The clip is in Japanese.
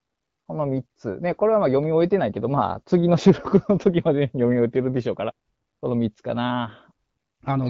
この3つ。ね、これはまあ読み終えてないけど、まあ次の収録の時まで読み終えてるでしょうから、この3つかな。あの、